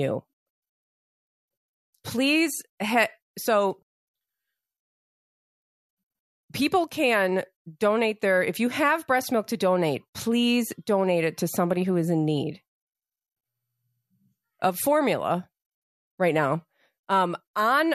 you. Please, he- so people can donate their, if you have breast milk to donate, please donate it to somebody who is in need of formula right now. Um, on